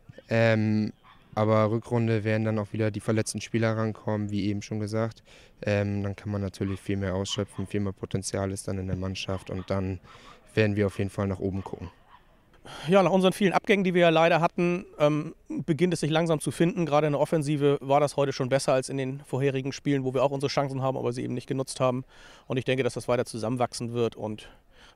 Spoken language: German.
Ähm, aber Rückrunde werden dann auch wieder die verletzten Spieler rankommen, wie eben schon gesagt. Ähm, dann kann man natürlich viel mehr ausschöpfen, viel mehr Potenzial ist dann in der Mannschaft und dann werden wir auf jeden Fall nach oben gucken. Ja, nach unseren vielen Abgängen, die wir ja leider hatten, ähm, beginnt es sich langsam zu finden. Gerade in der Offensive war das heute schon besser als in den vorherigen Spielen, wo wir auch unsere Chancen haben, aber sie eben nicht genutzt haben. Und ich denke, dass das weiter zusammenwachsen wird und